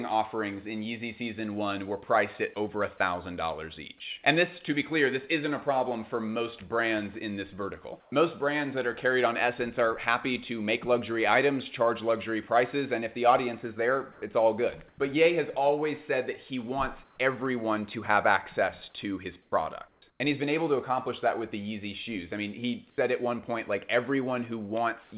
offerings in Yeezy season one were priced at over a thousand dollars each. And this, to be clear, this isn't a problem for most brands in this vertical. Most brands that are carried on SSENSE are happy to make luxury items, charge luxury prices, and if the audience is there, it's all good. But Ye has always said that he wants everyone everyone to have access to his product product. And he's been able to accomplish that with the Yeezy shoes. I mean, he said at one point, like, everyone who wants